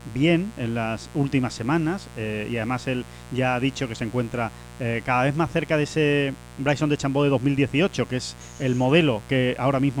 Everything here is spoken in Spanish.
bien en las últimas semanas eh, y además él ya ha dicho que se encuentra eh, cada vez más cerca de ese Bryson de Chambo de 2018, que es el modelo que ahora mismo